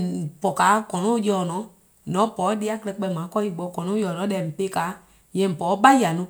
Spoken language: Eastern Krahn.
:on po 'de :korno'yor 'weh, :mor :on po 'de deh+-a klehkpeh 'de en bo, :korno'-yor: :dao deh :on po-ih-a 'de, :on po 'de 'beheh: 'i,